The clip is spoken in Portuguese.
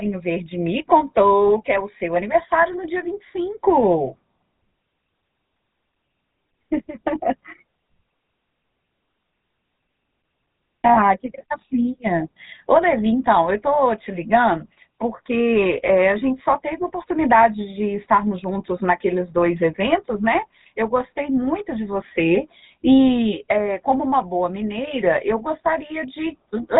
verde me contou que é o seu aniversário no dia 25. Ah, que gracinha. Ô, Levi, então, eu tô te ligando porque é, a gente só teve oportunidade de estarmos juntos naqueles dois eventos, né? Eu gostei muito de você e, é, como uma boa mineira, eu gostaria de